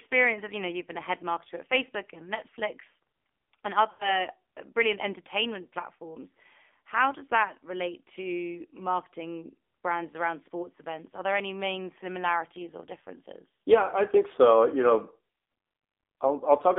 experiences, you know, you've been a head marketer at Facebook and Netflix and other uh, brilliant entertainment platforms. How does that relate to marketing brands around sports events? Are there any main similarities or differences? Yeah, I think so. You know, I'll, I'll talk